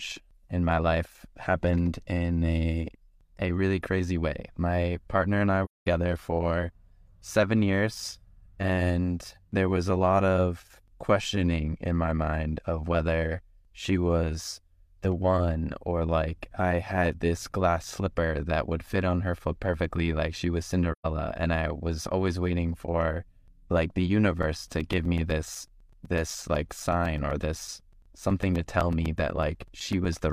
in my life happened in a a really crazy way. My partner and I together for 7 years and there was a lot of questioning in my mind of whether she was the one or like I had this glass slipper that would fit on her foot perfectly like she was Cinderella and I was always waiting for like the universe to give me this this like sign or this something to tell me that like she was the